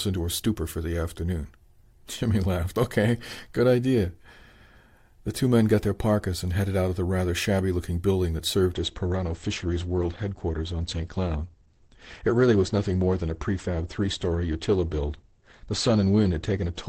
into a stupor for the afternoon. Jimmy laughed. Okay, good idea. The two men got their parkas and headed out of the rather shabby looking building that served as Pirano Fisheries World Headquarters on St. Cloud. It really was nothing more than a prefab three story Utila build. The sun and wind had taken a